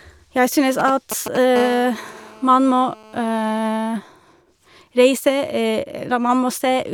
Jeg synes at man må reise, da man må se